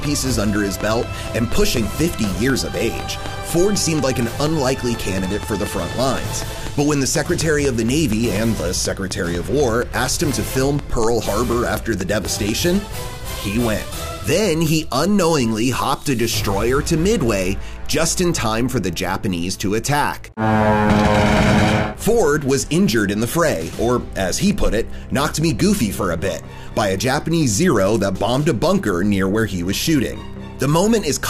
under his belt, and pushing 50 years of age, Ford seemed like an unlikely candidate for the front lines. But when the Secretary of the Navy and the Secretary of War asked him to film Pearl Harbor after the devastation, he went. Then he unknowingly hopped a destroyer to Midway just in time for the Japanese to attack. Ford was injured in the fray, or as he put it, knocked me goofy for a bit, by a Japanese Zero that bombed a bunker near where he was shooting. The moment is